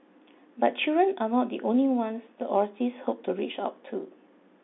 but children are not the only ones the authorities hope to reach out to